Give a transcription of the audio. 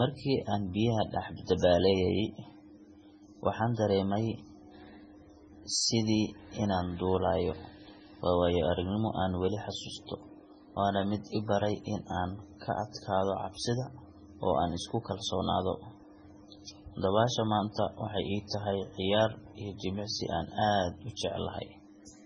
Markii aan biyaha dhex dabaalayay, waxaan dareemayay sidii inaan duulayo. Waa waayo-aragnimo aan weli xasuusto, waana mid i baray inaan ka adkaado cabsida oo aan isku kalsoonaado. Dabaasha maanta waxay ii tahay ciyaar iyo jimicsi aan aad u jeclahay.